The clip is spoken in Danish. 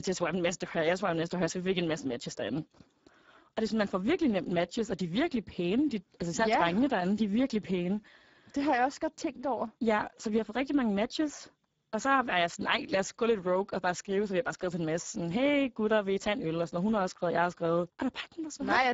til at swipe en masse her, jeg swipe en masse her, så vi fik en masse matches derinde. Og det er sådan, man får virkelig nemt matches, og de er virkelig pæne. De, altså selv yeah. drenge derinde, de er virkelig pæne. Det har jeg også godt tænkt over. Ja, så vi har fået rigtig mange matches. Og så var jeg sådan, nej, lad os gå lidt rogue og bare skrive. Så vi har bare skrevet til en masse sådan, hey gutter, vi I tage en øl? Og sådan noget. Hun har også skrevet, jeg har skrevet. Og der er bare ikke nogen, der svarer. Nej, er